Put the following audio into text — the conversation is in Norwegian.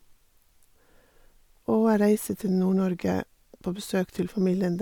Og jeg reiser til Nord-Norge på besøk til familien